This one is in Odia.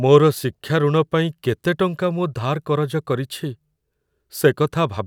ମୋର ଶିକ୍ଷା ଋଣ ପାଇଁ କେତେ ଟଙ୍କା ମୁଁ ଧାର୍ କରଜ କରିଛି, ସେ କଥା ଭାବି